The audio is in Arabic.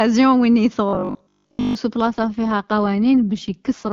لوكازيون وين يثوروا يحوسوا بلاصة فيها قوانين باش يكسروا